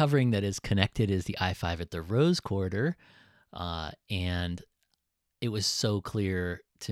covering that is connected is the I 5 at the Rose Quarter. Uh, and it was so clear to